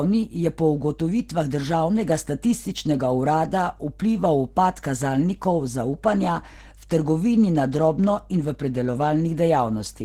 ravni je po ugotovitvah državnega statističnega urada vplival upad kazalnikov zaupanja v trgovini na drobno in v predelovalnih dejavnostih.